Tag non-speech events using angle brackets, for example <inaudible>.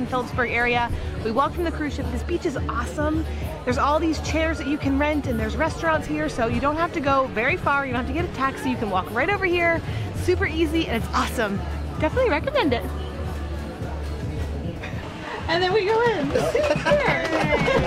Philipsburg area. We walked from the cruise ship. This beach is awesome. There's all these chairs that you can rent and there's restaurants here. So you don't have to go very far. You don't have to get a taxi. You can walk right over here. Super easy and it's awesome definitely recommend it. and then we go in. <laughs>